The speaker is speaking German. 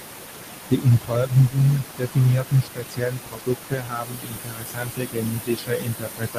Die im Folgenden definierten speziellen Produkte haben interessante genetische Interpretationen.